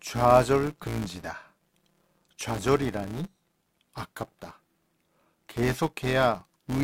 좌절 금지다. 좌절이라니 아깝다. 계속해야